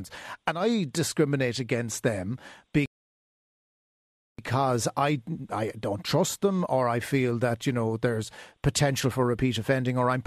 and I discriminate against them because I I don't trust them or I feel that you know there's potential for repeat offending or I'm